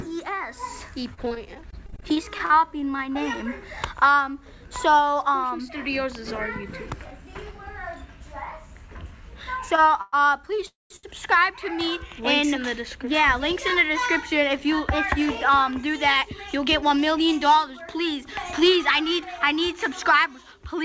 ES. E point S. He's copying my name. Um, so, um. Studios is our YouTube. So, uh, please subscribe to me. Links in the description. Yeah, links in the description. If you, if you, um, do that, you'll get $1 million please, please, I need, I need subscribers. Please,